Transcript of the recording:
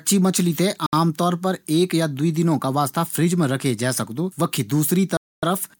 प्याज़ और लहसुन थें लम्बा समय तक सुरक्षित रखणा का वास्ता यूँ थें सुखेक रखे जै सकदु। येका साथ